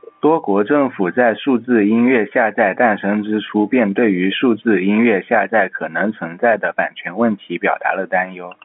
多国政府在数字音乐下载诞生之初便对于数字音乐下载可能存在的版权问题表达了担忧。